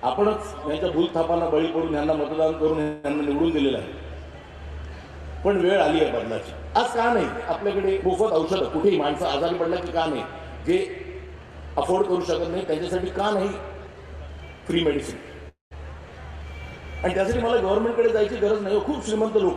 आपणच यांच्या भूलथापांना बळी पडून यांना मतदान करून यांना निवडून दिलेलं आहे पण वेळ आली आहे बदलाची आज का नाही आपल्याकडे मोफत औषधं कुठेही माणसं आजारी पडला की का नाही जे अफोर्ड करू शकत नाही त्यांच्यासाठी का नाही फ्री मेडिसिन आणि त्यासाठी मला गव्हर्नमेंटकडे जायची गरज नाही हो, खूप श्रीमंत लोक